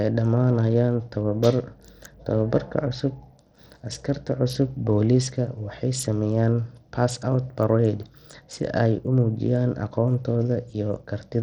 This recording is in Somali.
ay dhammaanayaan tababarka, askarta cusub ee booliiska waxay sameeyaan pass-out parade si ay u muujiyaan aqoontooda iyo